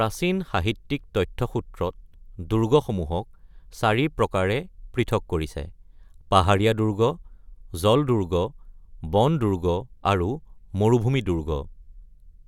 প্ৰাচীন সাহিত্যিক তথ্যসূত্ৰত দুৰ্গসমূহক চাৰি প্ৰকাৰে পৃথক কৰিছে : পাহাৰীয়া দুৰ্গ, জল দুৰ্গ, বন দুৰ্গ, আৰু মৰুভূমি দুৰ্গ।